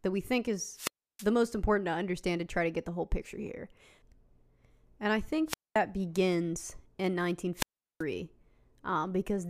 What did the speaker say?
that we think is most important to understand to try to get the whole picture here. And I think that begins in 1953 um, because